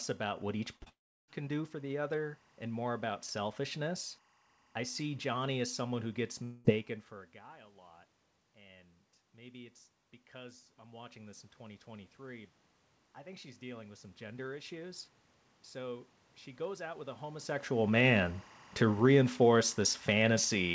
about what each can do for the other and more about selfishness. I see Johnny as someone who gets mistaken for a guy a lot, and maybe it's because I'm watching this in 2023. I think she's dealing with some gender issues. So she goes out with a homosexual man to reinforce this fantasy